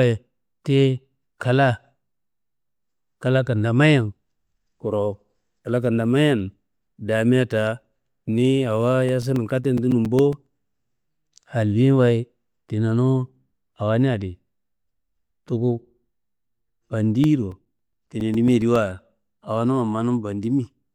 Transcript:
tiyi kla kla kentamayiyen kuwuro. Kla kentamayiyen damia daa, niyi awo yestunumu katen dunum bo, hal fiyiwaye tinenu awonea di duku fandiyiro tinenimiyediwa, awonuma manum fandimi.